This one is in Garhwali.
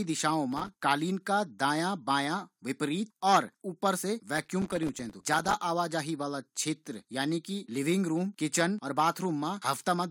धूल साफ़ करिक थे फिर वेक्यूम करियूं चेंदु कमरा का हर हिस्सा हर कोना